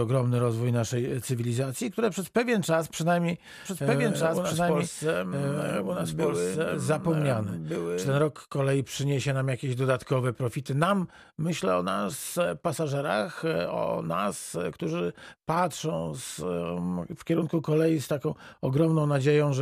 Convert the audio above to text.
ogromny rozwój naszej e, cywilizacji, które przez pewien czas, przynajmniej e, u nas w Polsce, były zapomniane. Czy ten rok kolei przyniesie nam jakieś dodatkowe profity? Nam, myślę o nas, e, pasażerach, o nas, którzy patrzą z, w kierunku kolei z taką ogromną nadzieją, że